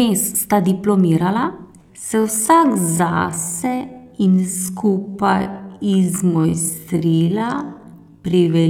sta diplomirala, se vsak zase in skupaj izmojstrila pri